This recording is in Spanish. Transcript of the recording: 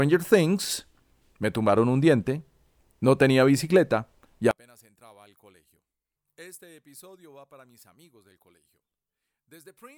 Stranger Things, me tumbaron un diente, no tenía bicicleta y apenas entraba al colegio. Este episodio va para mis amigos del colegio. Desde